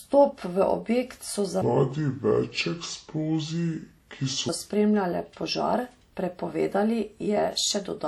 Vstop v objekt so zaradi več eksplozij, ki so spremljale požar, prepovedali, je še